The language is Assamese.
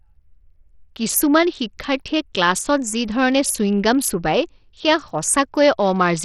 কিছুমান শিক্ষাৰ্থীয়ে ক্লাছত যি ধৰণে চুইংগাম চোবাই সেয়া সঁচাকৈয়ে অমাৰ্জিত।